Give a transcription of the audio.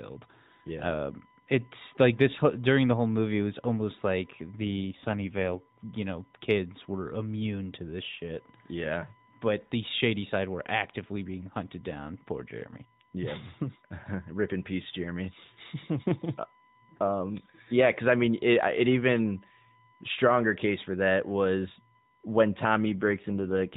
killed. Yeah. Um, it's like this during the whole movie it was almost like the Sunnyvale, you know, kids were immune to this shit. Yeah. But the shady side were actively being hunted down. Poor Jeremy. Yeah. Rip in peace, Jeremy. uh, um, yeah, because I mean, it, it even stronger case for that was when Tommy breaks into the